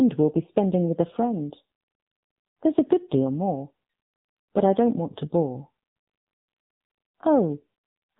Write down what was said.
we'll be spending with a friend. There's a good deal more, but I don't want to bore. Oh,